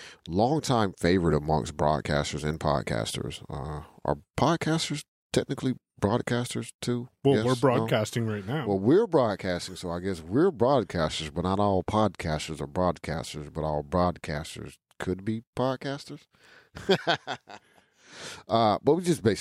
longtime favorite amongst broadcasters and podcasters. Uh, are podcasters technically broadcasters too? Well, yes, we're broadcasting no? right now. Well, we're broadcasting, so I guess we're broadcasters, but not all podcasters are broadcasters, but all broadcasters could be podcasters. uh, but we just basically